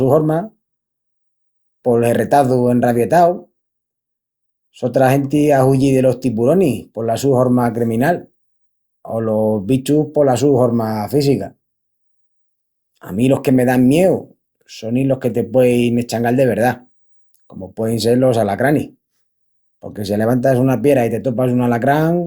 su horma, pol herretazu enravietau... Sotra genti ahuyi delos tiburonis pola su horma creminal o los bichus pola su horma físìca. A mí los que me dan mieu sonin los que te puein eschangal de verdá comu puein sel los alacranis. Porque si alevantas una piera i te topas un alacrán...